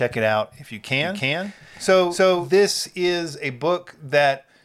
check it out if you can. So, this is a book that